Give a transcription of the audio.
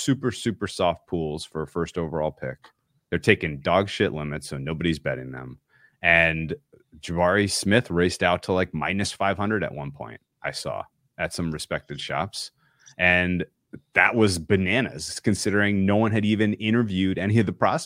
super soft pools for a first overall pick they're taking dog shit limits so nobody's betting them and Jabari Smith raced out to like minus 500 at one point I saw at some respected shops and that was bananas considering no one had even interviewed any of the prospects